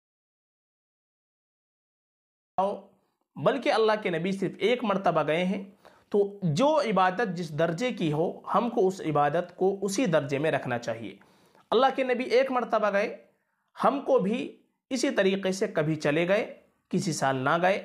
पहुँचाओ बल्कि अल्लाह के नबी सिर्फ एक मरतबा गए हैं तो जो इबादत जिस दर्जे की हो हमको उस इबादत को उसी दर्जे में रखना चाहिए अल्लाह के नबी एक मरतबा गए हमको भी इसी तरीके से कभी चले गए किसी साल ना गए